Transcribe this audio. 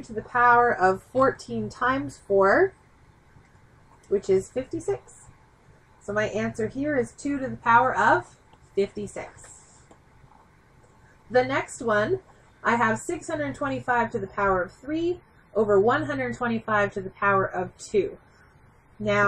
to the power of 14 times 4, which is 56. So my answer here is 2 to the power of 56. The next one, I have 625 to the power of 3 over 125 to the power of 2. Now,